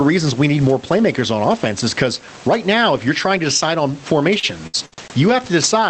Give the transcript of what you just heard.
reasons we need more playmakers on offense is because right now, if you're trying to decide on formations, you have to decide